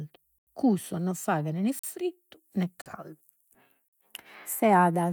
cussos non faghen né frittu né caldu. Seadas,